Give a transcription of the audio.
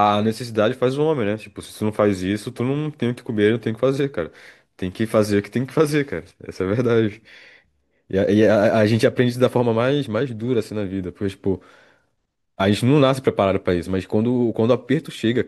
a necessidade faz o homem, né? Tipo, se tu não faz isso, tu não tem o que comer, não tem o que fazer, cara. Tem que fazer o que tem que fazer, cara. Essa é a verdade. E a, e a- a gente aprende da forma mais, mais dura, assim, na vida. Porque, tipo, a gente não nasce preparado pra isso, mas quando, quando o aperto chega,